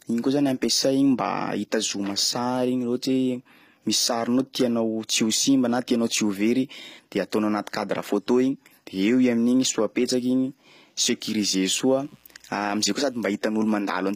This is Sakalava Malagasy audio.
igny koa zany ampiasay igny mba itazoma sary igny raha ohatsy hoe misy sarinao tianao tsy ho simba na tianao tsy ho very de ataonao anaty cadre photo igny de eo i amin'igny soa petsaky igny, securisé soa am'zay koa sady mba hitan'olo mandalo